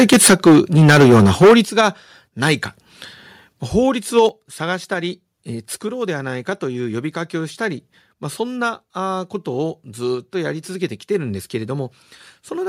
決策になるような法律がないか、法律を探したり、えー、作ろうではないかという呼びかけをしたり、まあ、そんなことをずっとやり続けてきてるんですけれども、その